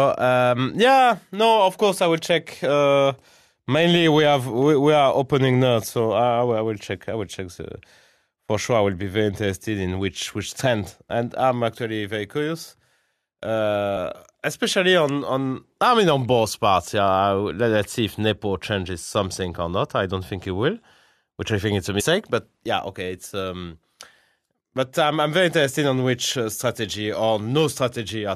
Um, yeah, no, of course I will check. Uh, mainly we have we, we are opening now, so I, I will check. I will check the. Uh, for sure, I will be very interested in which which trend, and I'm actually very curious, uh, especially on on. I mean, on both parts. Yeah, let, us see if Nepo changes something or not. I don't think it will, which I think it's a mistake. But yeah, okay, it's. Um, but um, I'm very interested on which uh, strategy or no strategy at